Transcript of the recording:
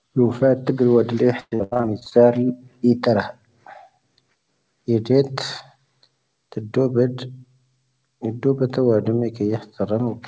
3ⵍⵓⴼⴰⵜⵉⴳⵍⴻ ⵡⴰⴷⵉⵍⴻ ⵉⵀⵜⵉⵔⴰⵎⵉⵙⴰⵔ ⵍⵉ ⵉⵜⴰⵔⴰ. ⵉⵊⵉⵜ. ⴷⴻⴷⴷoⴱⵉⴷ. ⴷⴻⴷⴷoⴱⵉⴷ ⵡⴰ ⴰⴷⵎⵉⴽⴻ ⵉⵀⵜⴰⵔⴰⵎⵓ